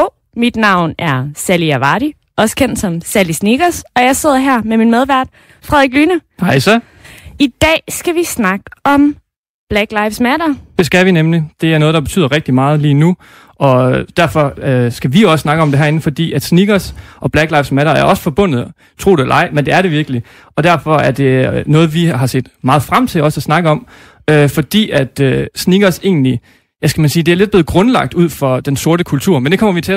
Mit navn er Sally Avardi, også kendt som Sally Sneakers, og jeg sidder her med min medvært, Frederik Lyne. Hej så. I dag skal vi snakke om Black Lives Matter. Det skal vi nemlig. Det er noget, der betyder rigtig meget lige nu, og derfor øh, skal vi også snakke om det herinde, fordi at sneakers og Black Lives Matter er også forbundet, tro det eller ej, men det er det virkelig. Og derfor er det øh, noget, vi har set meget frem til også at snakke om, øh, fordi at øh, sneakers egentlig ja, skal man sige, det er lidt blevet grundlagt ud for den sorte kultur, men det kommer vi tættere